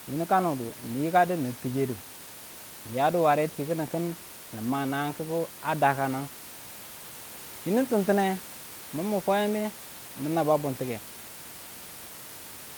yinu kano du ni yakadu ni tinge du, niyadu ware tikinikin ni ma nanang kiku a dakanang, yinu tintine mun mi fwayame min naba buntike